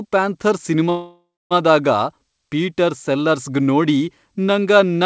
panther ಸಿನಿಮಾದಾಗ Peter ಸೆಲ್ಲರ್ಸ್ಗ್ ನೋಡಿ ನಂಗ